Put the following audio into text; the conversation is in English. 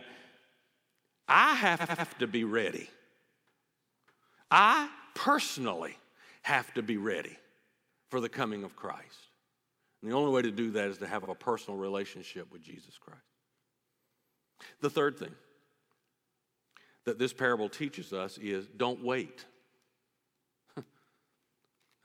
I have to be ready. I personally have to be ready for the coming of Christ. And the only way to do that is to have a personal relationship with Jesus Christ. The third thing that this parable teaches us is don't wait.